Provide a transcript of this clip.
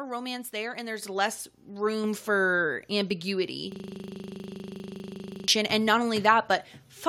romance there and there's less room for ambiguity And not only that, but